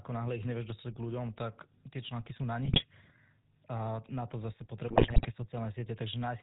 ako náhle ich nevieš dostať k ľuďom, tak tie články sú na nič a na to zase potrebuješ nejaké sociálne siete, takže nájsi